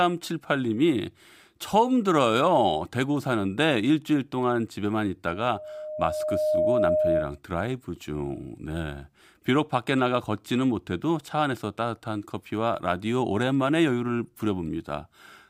7378님이 처음 들어요. 대구 사는데 일주일 동안 집에만 있다가 마스크 쓰고 남편이랑 드라이브 중. 네. 비록 밖에 나가 걷지는 못해도 차 안에서 따뜻한 커피와 라디오 오랜만에 여유를 부려봅니다.